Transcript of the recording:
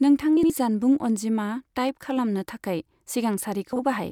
नोंथांनि जानबुं अनजिमा टाइप खालामनो थाखाय सिगां सारिखौ बाहाय।